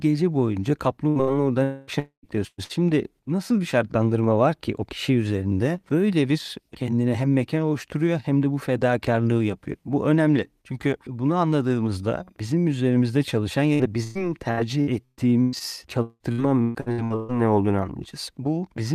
gece boyunca kaplumbağanın oradan çıkışını bekliyorsunuz. Şimdi nasıl bir şartlandırma var ki o kişi üzerinde böyle bir kendine hem mekan oluşturuyor hem de bu fedakarlığı yapıyor. Bu önemli. Çünkü bunu anladığımızda bizim üzerimizde çalışan ya da bizim tercih ettiğimiz çalıştırma mekanizmalarının ne olduğunu anlayacağız. Bu bizim